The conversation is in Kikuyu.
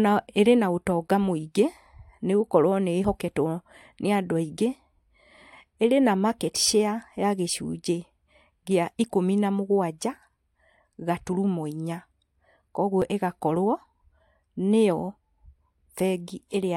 ona iri na ũtonga mũingĩ nĩgũkorwo nĩĩhoketwo nĩ andũ aingĩ. Irĩ na market share ya gĩcunjĩ kĩa ikũmi na mũgwanja gaturuma inya, kwoguo ĩgakorwo nĩyo bengĩ ĩrĩa